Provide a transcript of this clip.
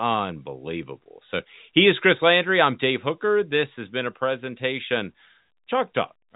unbelievable. So he is Chris Landry. I'm Dave Hooker. This has been a presentation, Chalk Talk